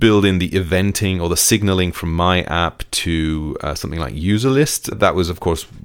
build in the eventing or the signaling from my app to uh, something like Userlist. That was, of course,